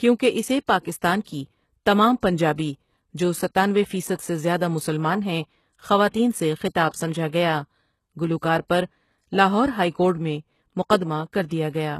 کیونکہ اسے پاکستان کی تمام پنجابی جو ستانوے فیصد سے زیادہ مسلمان ہیں خواتین سے خطاب سمجھا گیا گلوکار پر لاہور ہائی کورٹ میں مقدمہ کر دیا گیا ۔